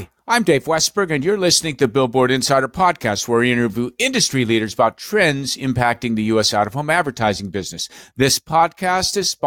I'm Dave Westberg, and you're listening to the Billboard Insider Podcast, where we interview industry leaders about trends impacting the U.S. out of home advertising business. This podcast is